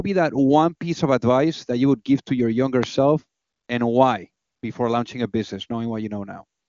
be that one piece of advice that you would give to your younger self and why before launching a business knowing what you know now